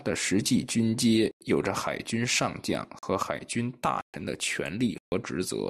的实际军阶有着海军上将和海军大臣的权力和职责